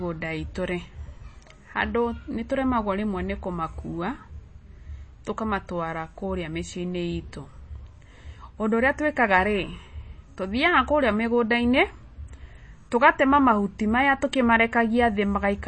mĩgũnda itũ-rĩ, handũ, nĩtũremagwo rĩmwe nĩ kũmakua tũkamatwara kũurĩa mĩciĩ-inĩ itũ. Ũndũ ũrĩa twĩkaga-rĩ, tũthiaga kũurĩa mĩgũnda-inĩ, tũgatema mahuti maya tũkĩmarekagia thĩ magaikara